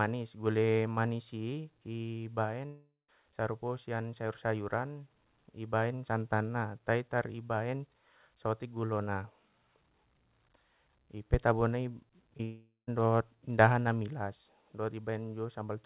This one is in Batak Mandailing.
manis, gule manis i! Baen sarupo sian sayur sayuran i baen santanna tai tar ibaen sohotik gulona i pe tabona i dohot indahan na milas dohot ibaen jolo sambal